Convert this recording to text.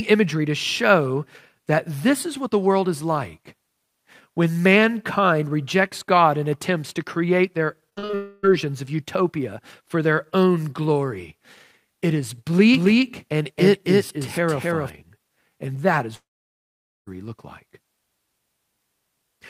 imagery to show that this is what the world is like when mankind rejects God and attempts to create their own versions of utopia for their own glory. It is bleak and it is terrifying. And that is history look like.